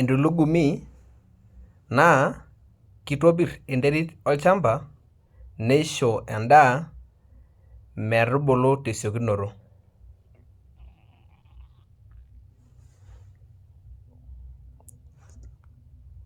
Entulugumi naa kitopir enterit olchamba ,neisho endaa metubulu tesiokinoto.